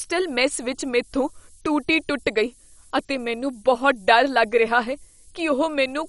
hostel mess ਵਿੱਚ ਮੈਂਥੋਂ ਟੂਟੀ ਟੁੱਟ ਗਈ ਅਤੇ ਮੈਨੂੰ ਬਹੁਤ ਡਰ ਲੱਗ ਰਿਹਾ ਹੈ ਕੀ ਉਹ ਮੈਨੂੰ